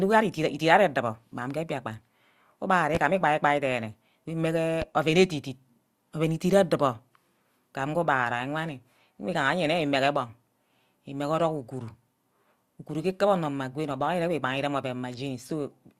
inug idit ari adu bor amin ge biakpan, ubaghera ari guma igbai gbai denne wor imageh oven edidit, oven idit edubor gam gu ubaghera wani mmigahe nne imege gbong, ime ke orock uguru, uguru ikiba onor mma gwoni ke obug ire oven mma jeni